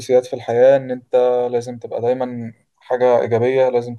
أساسيات في الحياة إن أنت لازم تبقى دايما حاجة إيجابية لازم